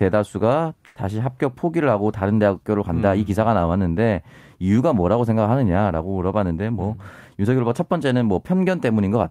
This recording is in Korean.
대다수가 다시 합격 포기를 하고 다른 대학교를 간다 음. 이 기사가 나왔는데 이유가 뭐라고 생각하느냐라고 물어봤는데 뭐 음. 윤석열 후보 첫 번째는 뭐 편견 때문인 것